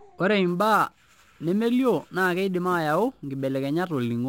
Ore imbaa nemelioo naa keidim aayau nkibelekenyat olning'o.